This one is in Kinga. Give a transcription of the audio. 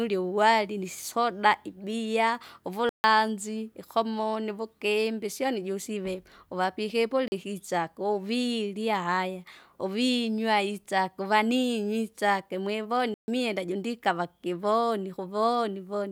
murye uwari nisoda, ibia, uvulanzi, ikomoni, uvugimbi syoni jusivika, uvapikipuli kitsake uvirya haya, uvinywa itsake uvaninyi isake mwivone imienda jundikava kivoni kuvoni voni